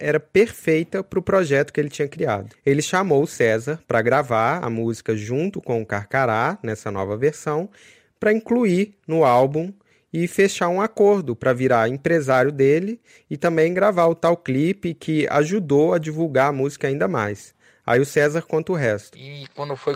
era perfeita para o projeto que ele tinha criado. Ele chamou o César para gravar a música junto com o Carcará, nessa nova versão, para incluir no álbum e fechar um acordo para virar empresário dele e também gravar o tal clipe que ajudou a divulgar a música ainda mais. Aí o César conta o resto. E quando foi